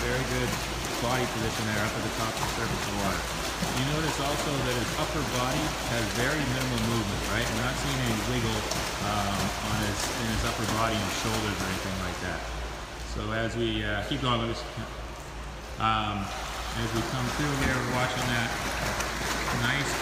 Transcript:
very good body position there up at the top of the surface of the water. You notice also that his upper body has very minimal movement, right? We're not seeing any wiggle um, on his, in his upper body and shoulders or anything like that. So as we uh, keep going, Lucas. Um, as we come through here, we're watching that nice